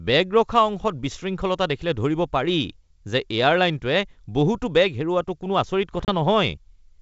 বেগ ৰখা অংশত বিশৃংখলতা দেখিলে ধৰিব পাৰি যে এয়াৰলাইনটোৱে বহুতো বেগ হেৰুওৱাটো কোনো আচৰিত কথা নহয়।